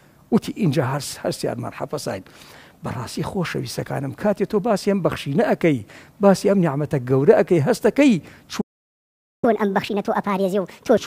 وتی اینجا هەرس هەرسیان مەرحەفەساین. بەڕاستی خۆشەویستەکانم کاتێ تۆ باسییان بەخشینە ئەەکەی باسی ئەم نیعممەتە گەورە ئەەکەی هەستەکەی چۆن ئەم بەخشینە تۆ ئەپارێزی و تۆ